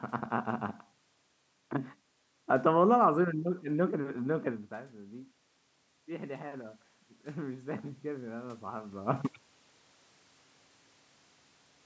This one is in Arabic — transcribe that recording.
طب والله العظيم النك- النكت النكت بتاعتنا دي دي حاجة حلوه مش زي الكلمه اللي انا صاحبها